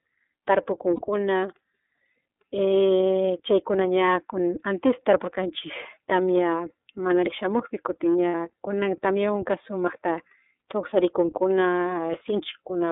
tarpukunkuna chaykuna ña (-) antes tarpukanchik tamia manarik shamukpi kutin ña kunaka tamiawan sumakta kawsarikunkuna shinchikuna